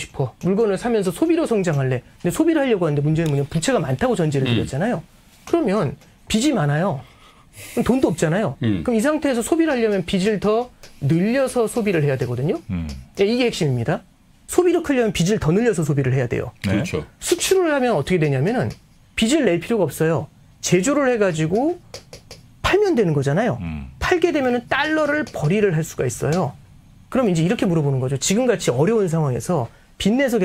싶어. 물건을 사면서 소비로 성장할래. 근데 소비를 하려고 하는데 문제는 뭐냐면 부채가 많다고 전제를 음. 드렸잖아요. 음. 그러면 빚이 많아요. 그럼 돈도 없잖아요. 음. 그럼 이 상태에서 소비를 하려면 빚을 더 늘려서 소비를 해야 되거든요. 음. 예, 이게 핵심입니다. 소비를 크려면 빚을 더 늘려서 소비를 해야 돼요. 네. 그렇죠. 수출을 하면 어떻게 되냐면은 빚을 낼 필요가 없어요. 제조를 해가지고 팔면 되는 거잖아요. 음. 팔게 되면은 달러를 벌이를 할 수가 있어요. 그럼 이제 이렇게 물어보는 거죠. 지금같이 어려운 상황에서 빚내서